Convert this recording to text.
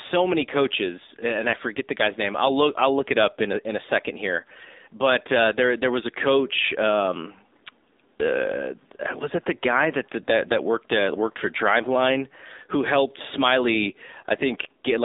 so many coaches, and I forget the guy's name. I'll look. I'll look it up in a, in a second here. But uh, there there was a coach. Um, uh, was it the guy that that that worked uh, worked for Driveline who helped Smiley? I think get